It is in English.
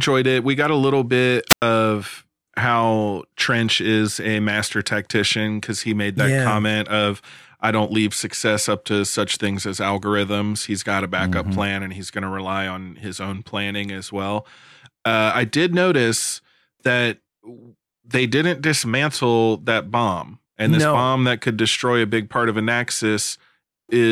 enjoyed it. We got a little bit of how Trench is a master tactician because he made that yeah. comment of I don't leave success up to such things as algorithms. He's got a backup mm-hmm. plan and he's going to rely on his own planning as well. Uh, I did notice that they didn't dismantle that bomb. And this no. bomb that could destroy a big part of Anaxes